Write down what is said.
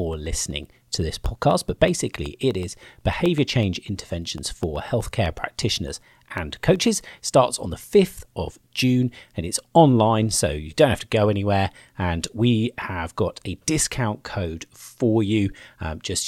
or listening to this podcast. But basically, it is behavior change interventions for healthcare practitioners and coaches. Starts on the 5th of June and it's online, so you don't have to go anywhere. And we have got a discount code for you. Um, just